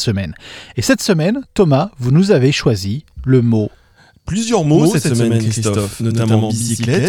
semaine. Et cette semaine, Thomas, vous nous avez choisi le mot Plusieurs mots cette semaine, Christophe, notamment bicyclette,